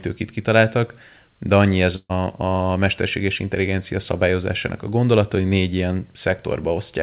ők itt kitaláltak, de annyi ez a, a mesterséges intelligencia szabályozásának a gondolata, hogy négy ilyen szektorba osztják